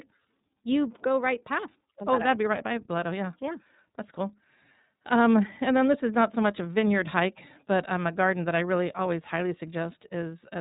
you go right past. Oh, that'd be right by Balletto. Yeah. Yeah. That's cool. Um, and then this is not so much a vineyard hike, but um, a garden that I really always highly suggest is at